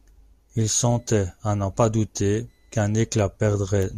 Il sentait, à n'en pas douter, qu'un éclat perdrait